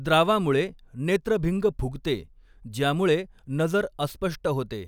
द्रावामुळे नेत्रभिंग फुगते, ज्यामुळे नजर अस्पष्ट होते.